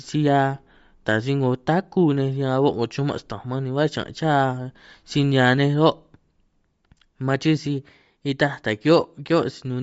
si 'hia ta si 'ngo táku nej ñan o' 'ngo chuman' sta'anj man ni hue chiñanj ya si nihia' nej ro', man chii si nitaj taj kio' kio' si nun